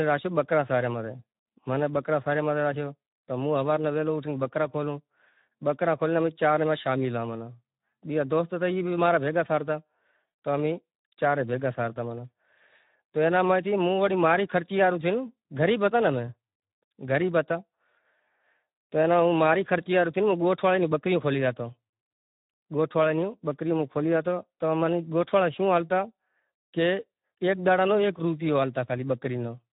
راشیو بکرا ساروا ماٹے۔ منے بکرا سارے ماٹے راشیو۔ تو ہوں ہوار نا ویلا اٹھی نے بکرا کھولوں بکرا کھولی نی پہی چار ایما شامل رہا معنی۔ بیجا دوست ہتا ای بی مارا بھیگا سارتا تو امی چارے بھیگا سارتا معنی۔ تو اینا پا تھی موں وٹ ماری خرچی ہاری تھیوں ، غریب ہتا نا امے غریب ہتا تو ماری خرچی ہاری ماٹے گوٹ وارا جی بکری کھولی راکھتو۔ گوٹ وارا نی بکری ہوں کھولی راکھتو تو معنی گوٹھ وارا شو آلتا، ایک ڈاڑالو ایک روپیو آلتا خالی بکری نو۔